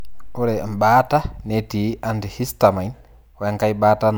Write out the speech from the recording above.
Ore ebataa netii antihistamine wenkae bataa